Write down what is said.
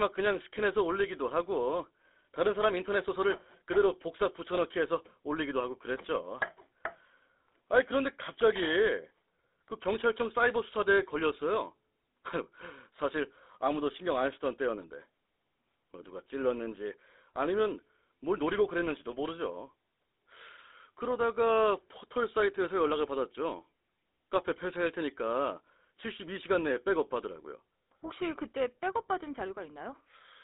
막 그냥 스캔해서 올리기도 하고 다른 사람 인터넷 소설을 그대로 복사 붙여넣기 해서 올리기도 하고 그랬죠. 아이 그런데 갑자기 그 경찰청 사이버 수사대에 걸렸어요. 사실 아무도 신경 안 쓰던 때였는데 뭐 누가 찔렀는지 아니면 뭘 노리고 그랬는지도 모르죠. 그러다가 포털 사이트에서 연락을 받았죠. 카페 폐쇄할 테니까 72시간 내에 백업 받으라고요. 혹시 그때 백업 받은 자료가 있나요?